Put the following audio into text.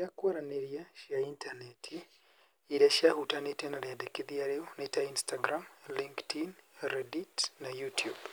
kwaranĩria cia initaneti irĩa ciahutanĩtie na rĩendekithia rĩu nĩ ta Instagram, LinkedIn, Reddit na YouTube.